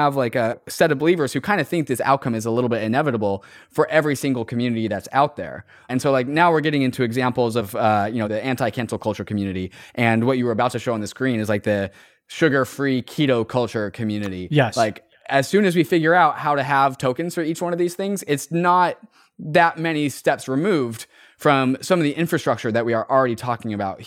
have like a set of believers who kind of think this outcome is a little bit inevitable for every single community that's out there. And so like now we're getting into examples of uh, you know the anti-cancel culture community and what you were about to show on the screen is like the sugar-free keto culture community. Yes. Like as soon as we figure out how to have tokens for each one of these things, it's not that many steps removed from some of the infrastructure that we are already talking about